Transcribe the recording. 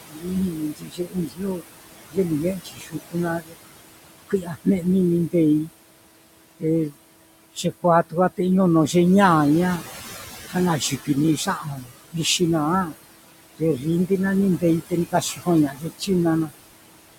N i ininchi ye ijlu ye ni ñe'enchi yuku naá ye kui'ya jne'nui ni ndeei, te yekuāā tuku á te inono ye ñaña janayɨkɨi ni ya'a ixi naá, ye rrindi naá ni ndeei te ni ka xixijoña'a ye china naá.